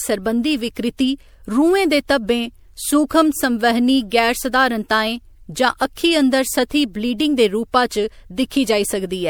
सरबंधी विकृति रुऐं दे धब्बें, सूखम संवहनी गैरसधारणताएं जां अक्खीं अंदर सतही बलीडिंग दे रूपा च दिक्खी जाई सकदी